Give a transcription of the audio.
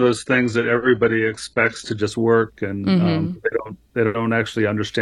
those things that everybody expects to just work, and um, mm-hmm. um, they don't they don't actually understand